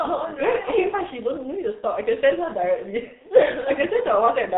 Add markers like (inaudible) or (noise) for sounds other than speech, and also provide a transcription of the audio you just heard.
no because okay fine she don't let's me to stop I can send her directly (laughs) I can send to her WhatsApp